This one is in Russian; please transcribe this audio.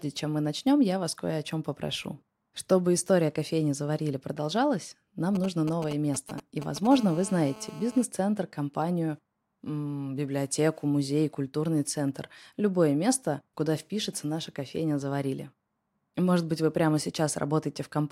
чем мы начнем, я вас кое о чем попрошу. Чтобы история кофейни «Заварили» продолжалась, нам нужно новое место. И, возможно, вы знаете бизнес-центр, компанию, м -м, библиотеку, музей, культурный центр. Любое место, куда впишется наша кофейня «Заварили». может быть, вы прямо сейчас работаете в